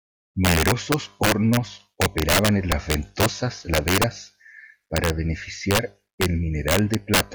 Numerosos hornos operaban en las ventosas laderas para beneficiar el mineral de plata.